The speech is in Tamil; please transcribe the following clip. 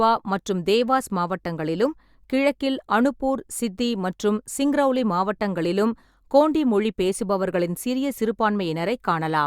மற்றும் தேவாஸ் மாவட்டங்களிலும், கிழக்கில் அனுப்பூர், சித்தி மற்றும் சிங்ரௌலி மாவட்டங்களிலும் கோண்டி மொழி பேசுபவர்களின் சிறிய சிறுபான்மையினரைக் காணலாம்.